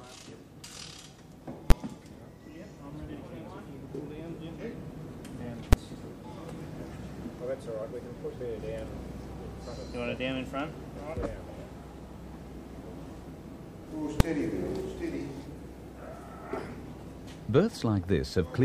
that's all right. We can put in front of You want a dam in front? Yeah. Births like this have